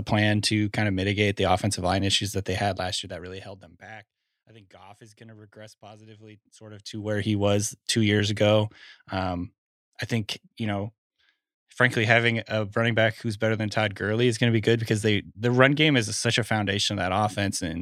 plan to kind of mitigate the offensive line issues that they had last year that really held them back. I think Goff is going to regress positively, sort of to where he was two years ago. Um, I think, you know, frankly, having a running back who's better than Todd Gurley is going to be good because they the run game is such a foundation of that offense and